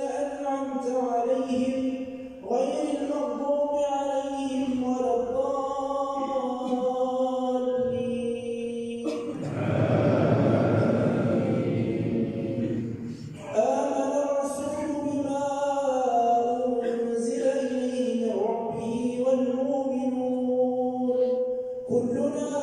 olhou